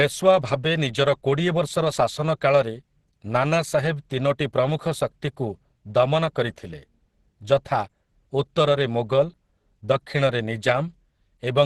ପେଶୱା ଭାବେ ନିଜର କୋଡ଼ିଏ ବର୍ଷର ଶାସନକାଳରେ ନାନାସାହେବ ତିନୋଟି ପ୍ରମୁଖ ଶକ୍ତିକୁ ଦମନ କରିଥିଲେ, ଯଥା, ଉତ୍ତରରେ ମୋଗଲ୍‌, ଦକ୍ଷିଣରେ ନିଜାମ୍ ଏବଂ